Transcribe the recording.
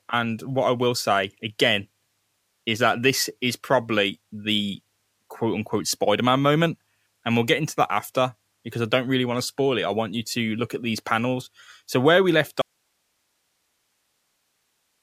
And what I will say again is that this is probably the quote unquote Spider Man moment, and we'll get into that after because I don't really want to spoil it. I want you to look at these panels. So where we left